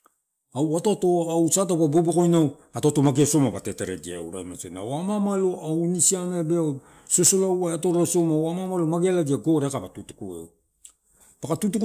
au ato ato au sa taupa bobo koina eu ato ato magea soma pa teteredi aeu raremasodina, au ama auiaio au ini siameala be'au sosolau ai atoria soma au ama amala magealadi gereaka pa tutukueu paka